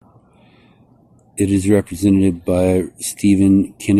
It is represented by Stephen Kinnock